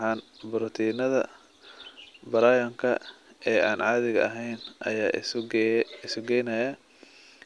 baxaan, borotiinada prion-ka ee aan caadiga ahayn ayaa isu geynaya,